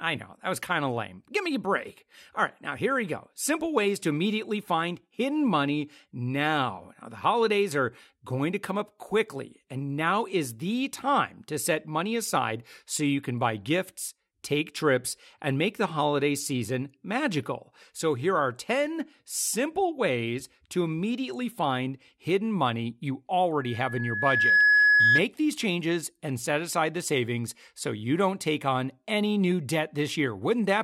I know, that was kind of lame. Give me a break. All right, now here we go. Simple ways to immediately find hidden money now. Now, the holidays are going to come up quickly, and now is the time to set money aside so you can buy gifts take trips, and make the holiday season magical. So here are 10 simple ways to immediately find hidden money you already have in your budget. Make these changes and set aside the savings so you don't take on any new debt this year. Wouldn't that